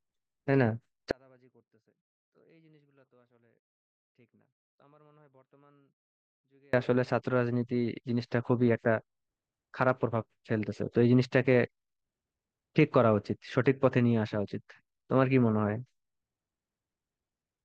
তাই না চাঁদাবাজি করতেছে তো এই জিনিসগুলো তো আসলে ঠিক না তো আমার মনে হয় বর্তমান যুগে আসলে ছাত্র রাজনীতি জিনিসটা খুবই একটা খারাপ প্রভাব ফেলতেছে তো এই জিনিসটাকে ঠিক করা উচিত সঠিক পথে নিয়ে আসা উচিত তোমার কি মনে হয়